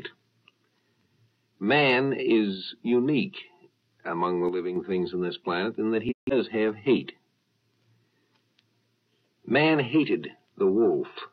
it. Man is unique among the living things on this planet in that he does have hate. Man hated the wolf.